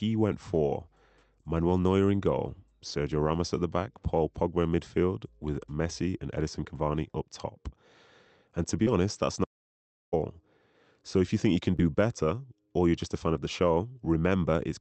he went for Manuel Neuer in goal, Sergio Ramos at the back, Paul Pogba in midfield, with Messi and Edinson Cavani up top. And to be honest, that's not all. So if you think you can do better, or you're just a fan of the show, remember it's